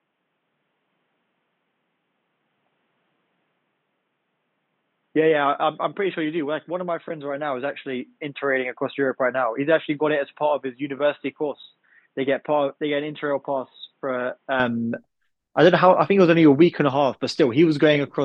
Yeah, yeah, I- I'm I'm pretty sure you do. Like one of my friends right now is actually interrailing across Europe right now. He's actually got it as part of his university course. They get part they get an Interrail pass for um I don't know how, I think it was only a week and a half, but still, he was going across